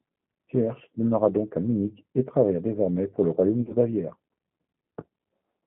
Thiersch demeura donc à Munich et travailla désormais pour le royaume de Bavière.